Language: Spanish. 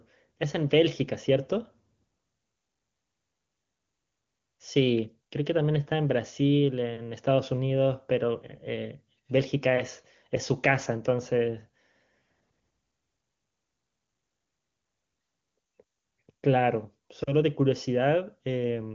Es en Bélgica, ¿cierto? Sí, creo que también está en Brasil, en Estados Unidos, pero eh, Bélgica es, es su casa, entonces, claro, solo de curiosidad, em,